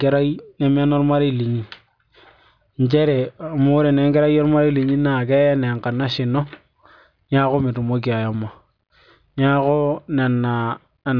enkerai neme enormarei linyi nchere amu ore naa enkerai ormarei linyi naa keyai enaa enkanashe ino niaku mitumoki ayama niaku nena